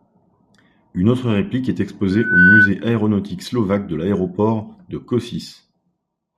Une autre réplique est exposée au musée aéronautique slovaque de l'aéroport de Kosice.